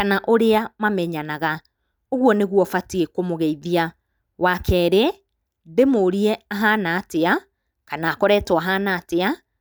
kana ũrĩa mamenyanaga, ũguo nĩguo batiĩ kũmũgethia, wa kerĩ, ndĩmũrie ahana atĩa, kana akoretwo ahana atĩa,